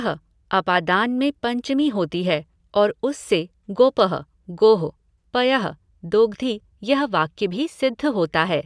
अपादान में पञ्चमी होती है और उससे गोपः गोः पयः दोग्धि यह वाक्य भी सिद्ध होता है।